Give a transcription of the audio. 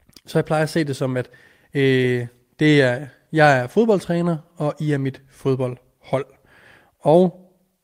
Så jeg plejer at se det som, at øh, det er, jeg er fodboldtræner, og I er mit fodboldhold. Og